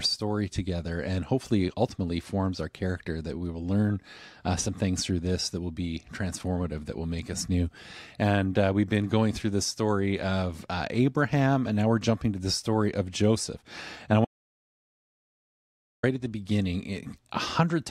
story together, and hopefully ultimately forms our character that we will learn uh, some things through this that will be transformative, that will make us new. And uh, we've been going through the story of uh, Abraham, and now we're jumping to the story of Joseph. And I want right at the beginning. A hundred